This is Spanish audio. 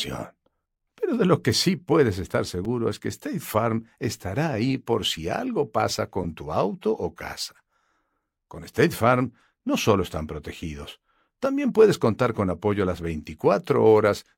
Pero de lo que sí puedes estar seguro es que State Farm estará ahí por si algo pasa con tu auto o casa. Con State Farm no solo están protegidos, también puedes contar con apoyo a las 24 horas